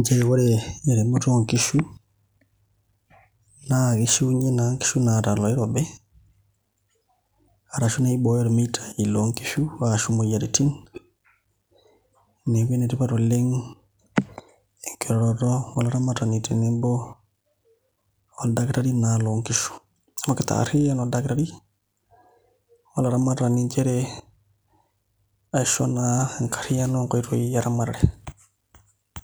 Nchere ore eremoto oonkishu naa kishiunyie naa nkishu naata iloirobi arashu naa ibooyo irmeitaai loonkishu arashu imoyiaritin, neeku enetipat oleng' enkiroroto olaramatani tenebo oldakitari naa loonkishu amu ekitaarriyian oldakitari olaramatani nchere aisho naa enkarriyiano oonkoitoi eramatare.